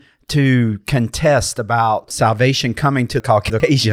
to contest about salvation coming to the Caucasians,